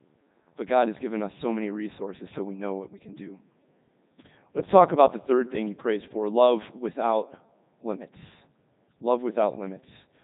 but God has given us so many resources so we know what we can do. Let's talk about the third thing he prays for love without limits. Love without limits.